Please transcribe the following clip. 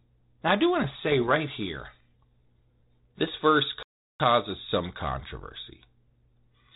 Now, I do want to say right here this verse causes some controversy.